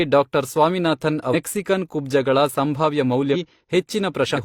doctor Swaminathan Mexican ಕುಬ್ಜಗಳ ಸಂಭಾವ್ಯ ಮೌಲ್ಯವನ್ನು ಹೆಚ್ಚಿನ ಪ್ರಶಂಸೆ